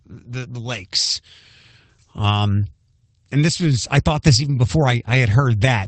the, the lakes. Um, and this was, I thought this even before I, I had heard that.